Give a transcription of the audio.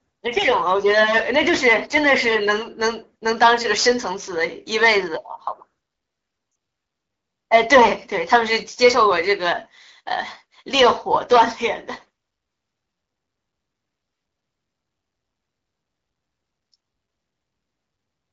那这种我觉得那就是真的是能能能当这个深层次的一辈子的。哎，对对，他们是接受过这个呃烈火锻炼的。